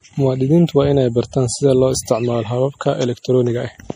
Muwaadiniintu waa inay bartaan sida loo isticmaalo hababka elektaroonigga ah.